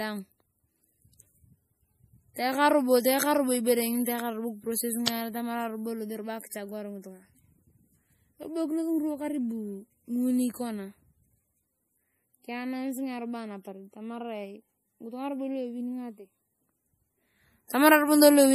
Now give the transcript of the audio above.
daang teyaka robo ibere ngini niprofesingae elosio robo akichagiuar ngitunga eboikinos ngirwa karbu nguwni kona kianainanga robo anaparede taraarae ngitunga